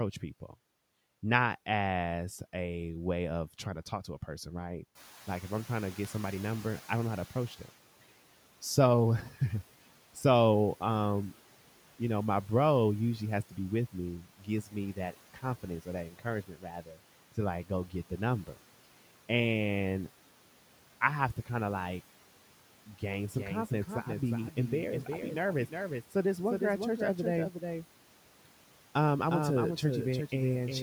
approach people not as a way of trying to talk to a person, right? Like if I'm trying to get somebody number, I don't know how to approach them. So so um you know, my bro usually has to be with me, gives me that confidence or that encouragement rather to like go get the number. And I have to kind of like gain some confidence because I'd be embarrassed, I'd be nervous. So this one girl at church the other day, um, I went to a church event and she